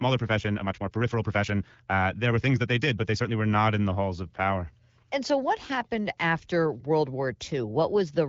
smaller profession, a much more peripheral profession. Uh, there were things that they did, but they certainly were not in the halls of power. And so, what happened after World War II? What was the